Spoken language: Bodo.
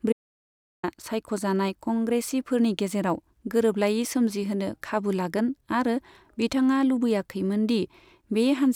सायख'जानाय कंग्रेसिफोरनि गेजेराव गोरोबलायै सोमजिहोनो खाबु लागोन आरो बिथाङा लुबैयाखैमोन दि बे